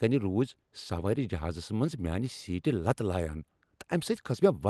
کنۍ روز سوٲرۍ جہازس منٛز میانِہ سیٹہ لتہٕ لایان تہٕ امِہ سۭتۍ کھٔژ مےٚ